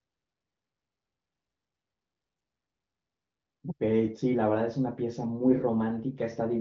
Ok, sí, la verdad es una pieza muy romántica, está